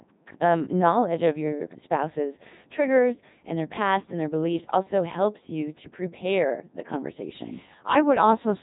um, knowledge of your spouse's triggers and their past and their beliefs also helps you to prepare the conversation. I would also